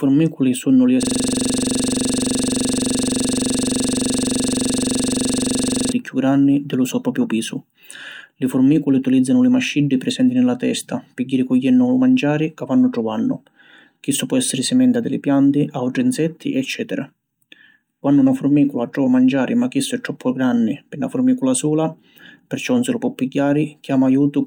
furmìculi sunnu li voti chiù granni di lu so propiu pisu. Li furmìculi utilìzzanu li masciddi prisenti nni la testa pi jiri cugghiennu lu manciari ca vannu truvannu. Chissu po èssiri simenta di li pianti, àutri insetti, eccètera. Quannu na furmìcula trova manciari ma chissu è troppu granni pi na furmìcula sula, perciò ‘un si lu po pigghiari, chiama ajutu